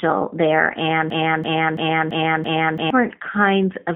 there. And different kinds of